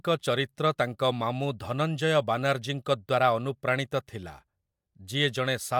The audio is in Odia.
ଚରିତ୍ର ତାଙ୍କ ମାମୁଁ ଧନଞ୍ଜୟ ବାନାର୍ଜୀଙ୍କ ଦ୍ୱାରା ଅନୁପ୍ରାଣିତ ଥିଲା, ଯିଏ ଜଣେ